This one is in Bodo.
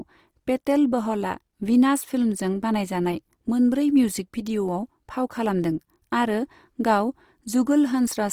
पेटेल बहलआ वीनास फिल्म्सजों बानायजानाय मोनब्रै मिउजिक भिडिअ'आव फाव खालामदों आरो गाव जुगल हंसराजजों